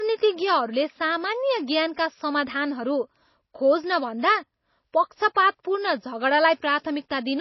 राजनीतिज्ञहरूले सामान्य ज्ञानका समाधानहरू खोज्नभन्दा पक्षपातपूर्ण झगडालाई प्राथमिकता दिनु